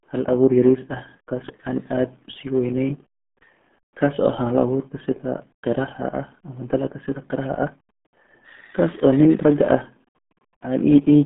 hal abuur yariis ah, kaaso aan aad usii weneen, kaso ah hal abuur sida qaraha ah, kaso nin rag ah